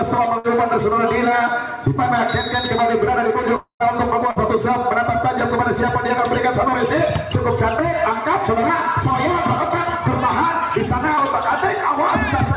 selama lewat dari saudara Dira di mana Ken Ken kembali berada di pojok sana untuk membuat satu sub menatap tajam kepada siapa dia akan berikan satu resi cukup cantik angkat saudara